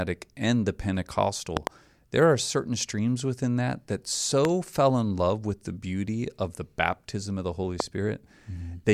and the Pentecostal, there are certain streams within that that so fell in love with the beauty of the baptism of the Holy Spirit, mm-hmm. they